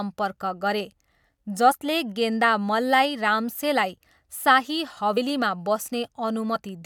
सम्पर्क गरे, जसले गेन्दामललाई राम्सेलाई शाही हवेलीमा बस्ने अनुमति